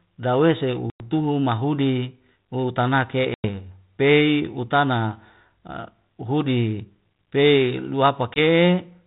dawe se uhutubu mahudi u tanake'e pei utana a hudi pei luwapa ke